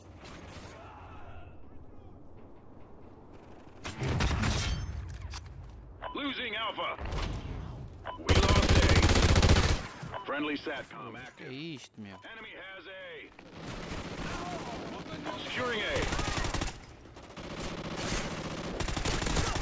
losing Alpha. We lost A. Friendly SATCOM active. Enemy has A. Securing A.